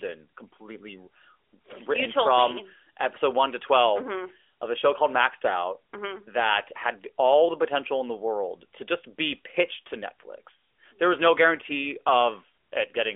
completely written from me. episode one to 12 mm-hmm. of a show called Maxed Out mm-hmm. that had all the potential in the world to just be pitched to Netflix. There was no guarantee of it getting